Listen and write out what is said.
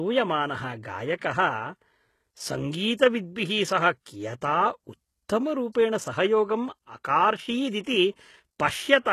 प्रस्तूयमानः गायकः सङ्गीतविद्भिः सह कियता उत्तमरूपेण सहयोगम् अकार्षीदिति पश्यतः